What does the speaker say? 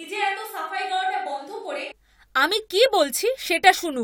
নিজে এত সাফাই গাওয়াটা বন্ধ করে আমি কী বলছি সেটা শুনুন!